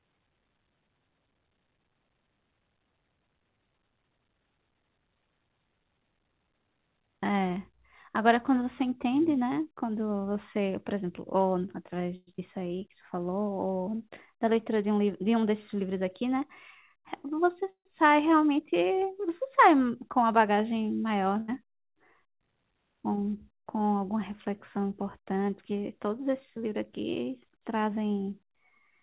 É. Agora, quando você entende, né? Quando você, por exemplo, ou através disso aí que tu falou, ou da leitura de um livro, de um desses livros aqui, né? Você sai realmente, você sai com a bagagem maior, né? Com, com alguma reflexão importante, porque todos esses livros aqui trazem